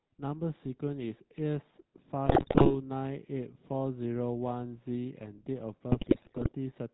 number sequence is S five two nine eight four zero one Z and date of birth is thirty